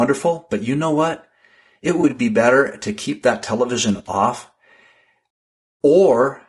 wonderful. But you know what? It would be better to keep that television off. Or